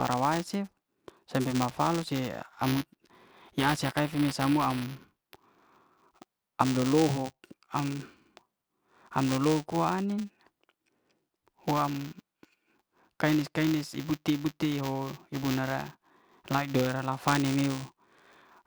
sara'wa cef sampe ma falu sie amut yase ak'k yaifi me samua am am lo'lohok. am lo'loko ai'nin wam kainis. kanis si'buti si'buti ho yabun'nara lay'dor la'fani meuw